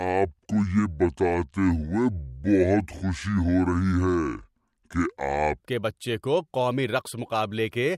آپ کو یہ بتاتے ہوئے بہت خوشی ہو رہی ہے کہ آپ کے بچے کو قومی رقص مقابلے کے